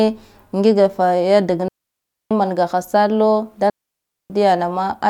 ngiga ya dagna manga ya sallah dalha saudiyana ma